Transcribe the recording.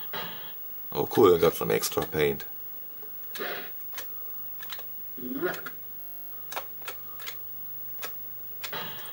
Oh cool, I got some extra paint.